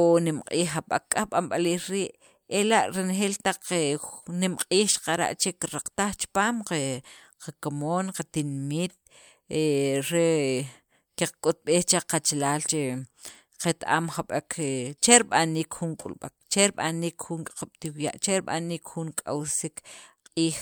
nemq'iij jab'ek, nik'yaj b'anb'aliil rii' e la' renejeel taq hehe nemq'iij che keraqtaj chipaam qakamoon qatinimit he re qak'utb'ej che qachalaal che qet- am jab'ek che rib'aniik jun k'ulb'ek, che rib'aniik jun k'iyoqb' tijiiw ya', che rib'aniik jun k'awsisiik riq'iij